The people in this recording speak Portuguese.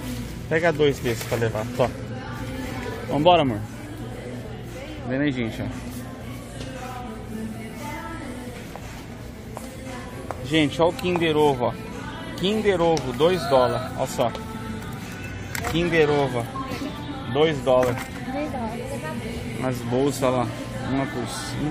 Pega dois desses pra levar. só. Vambora, amor. Vem aí, gente, ó. Gente, olha o Kinder Ovo, ó. Kinder Ovo, 2 dólares. Olha só. Kinder Ovo, 2 dólares. As bolsas lá. Uma por